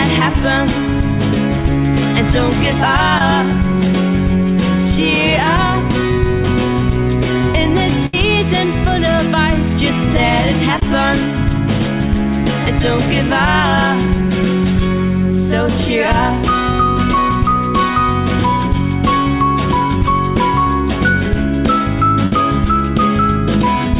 happened and don't give up. Cheer up. In this season full of ice, just let it happen and don't give up. So cheer up.